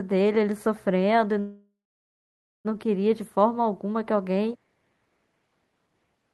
dele, ele sofrendo e não queria de forma alguma que alguém.